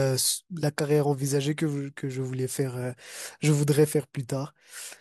s- la carrière envisagée que, je- que je voulais faire, euh, je voudrais faire plus tard.